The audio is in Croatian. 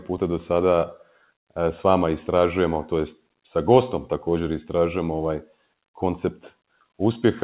puta do sada, e, s vama istražujemo, to jest sa gostom također istražujemo ovaj koncept uspjeha,